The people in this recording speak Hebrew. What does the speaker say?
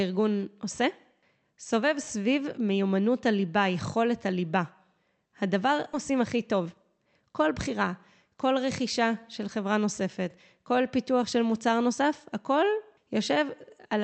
שהארגון עושה, סובב סביב מיומנות הליבה, יכולת הליבה. הדבר עושים הכי טוב. כל בחירה, כל רכישה של חברה נוספת, כל פיתוח של מוצר נוסף, הכל יושב על